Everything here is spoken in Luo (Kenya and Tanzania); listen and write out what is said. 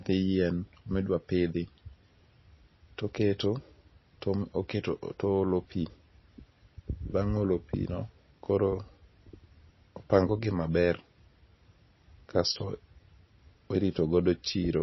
nyathi yien midwa pidhi to oketo to oolo pi. Bang' olo pino koro opango gi maber basto irito godo chiro.